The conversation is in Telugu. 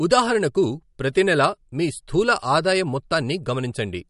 ఉదాహరణకు, ప్రతి నెలా మీ స్థూల ఆదాయాం మొత్తాన్ని గమనించండి.